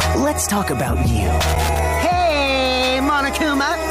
Let's talk about you.